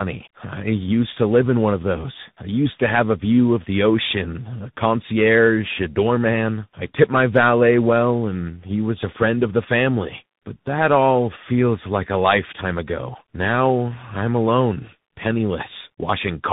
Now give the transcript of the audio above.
money. I used to live in one of those. I used to have a view of the ocean, a concierge, a doorman. I tipped my valet well, and he was a friend of the family. But that all feels like a lifetime ago. Now I'm alone penniless, washing